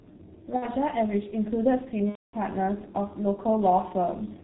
rajah and which included senior partners of local law firms